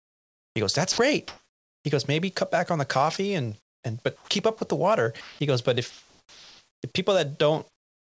He goes, that's great. He goes, maybe cut back on the coffee and, and, but keep up with the water. He goes, but if, if people that don't